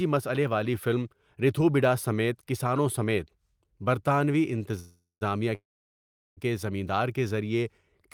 مسئلے والی فلم ریتھو بِڈا سمیت کسانوں سمیت ، برطانوی انتظامیہ کے زمیندار کے ذریعہ